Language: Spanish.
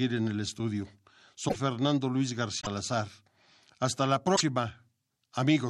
en el estudio. Soy Fernando Luis García Salazar. Hasta la próxima, amigos.